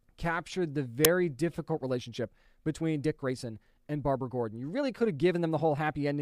captured the very difficult relationship between Dick Grayson and Barbara Gordon. You really could have given them the whole happy ending